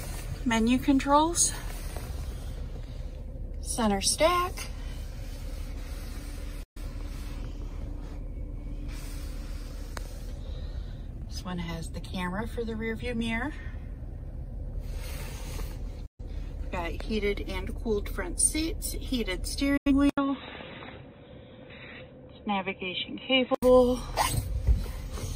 menu controls, center stack. This one has the camera for the rear view mirror. heated and cooled front seats, heated steering wheel, it's navigation capable,